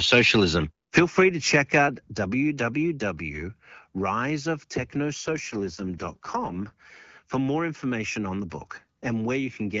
Socialism. Feel free to check out www.riseoftechnosocialism.com for more information on the book and where you can get